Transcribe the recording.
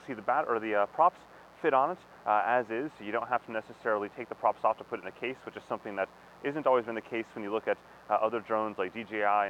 see the bat or the uh, props fit on it uh, as is, so you don't have to necessarily take the props off to put it in a case, which is something that isn't always been the case when you look at uh, other drones like DJI and